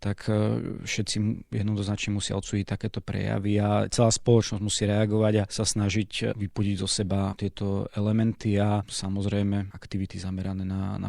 tak e, všetci jednoznačne musia odsúdiť takéto prejavy a celá spoločnosť musí reagovať a sa snažiť vypudiť zo seba tieto elementy a samozrejme aktivity aktivity zamerané na, na